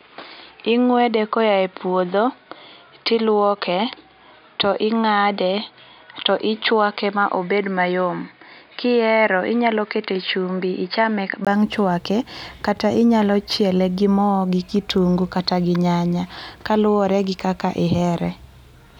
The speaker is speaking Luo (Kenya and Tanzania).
Ing'wede koya e puodho to iluoke, to ing'ade to ichwake ma obed mayom. Kihero inyalo kete chumbi ichame bang' chwake kata inyalo chiele gi moo gi kitungu kata gi nyanya, kaluore gi kaka ihere